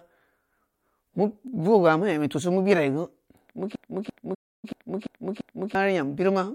meu fuga meu emi tusu meu birai geu meu ki har yambiri’na